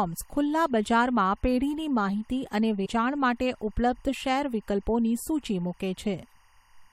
ખુલ્લા બજારમાં પેઢીની માહિતી અને વેચાણ માટે ઉપલબ્ધ શેર વિકલ્પોની સૂચી મૂકે છે.